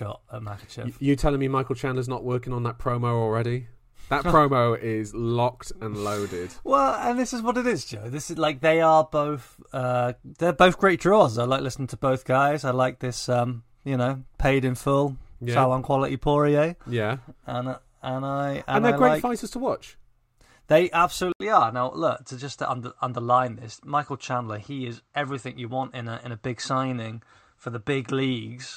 shot at Makhachev. You, you telling me Michael Chandler's not working on that promo already? That oh. promo is locked and loaded. Well, and this is what it is, Joe. This is like they are both uh, they're both great draws. I like listening to both guys. I like this, um, you know, paid in full, yeah. salon quality Poirier. Yeah, and uh, and I and, and they're I great like, fighters to watch. They absolutely are. Now, look to just to under, underline this, Michael Chandler, he is everything you want in a in a big signing for the big leagues.